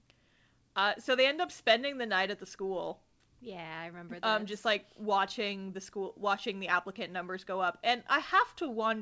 Uh, so they end up spending the night at the school. Yeah, I remember. Um, this. Um, just like watching the school, watching the applicant numbers go up, and I have to wonder